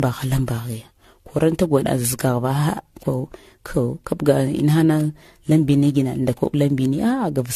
laŋ-mbagh-laŋmbaghiya koranta gwaɗa zakəghva a'h kow-kow kabəga inahana laŋmbine gina nda koɓ laŋmbini a'a gavastal